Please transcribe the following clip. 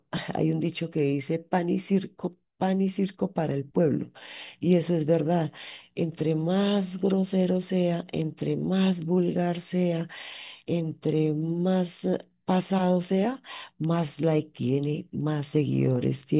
hay un dicho que dice pan y circo. pan y circo para el pueblo. Y eso es verdad. Entre más grosero sea, entre más vulgar sea, entre más eh, pasado sea, más like tiene, más seguidores